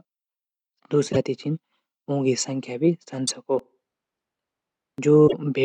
दूशरी प्रजाति छन ऊकी संख्या भी संतुलित साको। जू